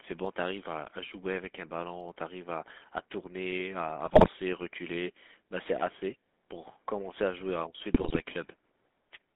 c'est bon, t'arrives à, à jouer avec un ballon, t'arrives à, à tourner, à avancer, reculer, bah c'est assez pour commencer à jouer euh, ensuite dans un club.